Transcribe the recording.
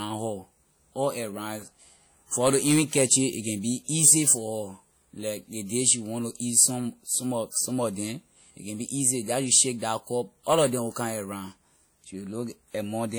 her all around for her to even catch it can be easy for her like ley day she want to eat some some of some of them a can be easy jeh how she shake that cup all lor them will come around she will look among